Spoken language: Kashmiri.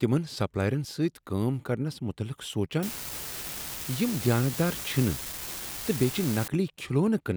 تمن سپلایرن سۭتۍ کٲم کرنس متعلق سونٛچان تہ یم دیانتدار چھنہٕ تہٕ بیٚیہ چھ نقلی کھلونہٕ